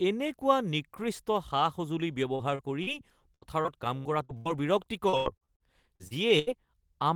এনেকুৱা নিকৃষ্ট সা-সঁজুলি ব্যৱহাৰ কৰি পথাৰত কাম কৰাটো বৰ বিৰক্তিকৰ যিয়ে